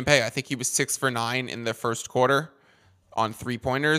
pay. I think he was six for nine in the first quarter on three pointers,